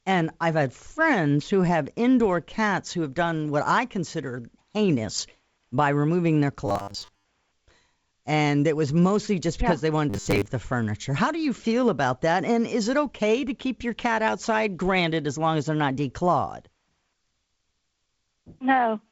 And I've had friends who have indoor cats who have done what I consider heinous by removing their claws. And it was mostly just because yeah. they wanted to save the furniture. How do you feel about that? And is it okay to keep your cat outside? Granted, as long as they're not declawed. No,